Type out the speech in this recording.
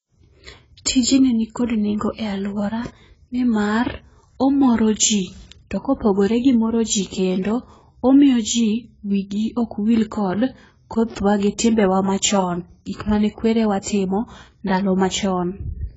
Tij ni ni kod nengo e aluora ni mar omoro ji, to ko opogore gi moro ji kendo, omiyo ji wii gi okwil gi koth wa gi timbe wa ma chon gik ma ne kwerewa timo ndalo ma chon.